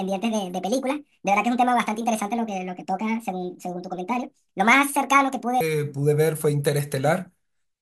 pendientes de, de películas. De verdad que es un tema bastante interesante lo que, lo que toca según, según tu comentario. Lo más cercano que pude, pude ver fue Interestelar.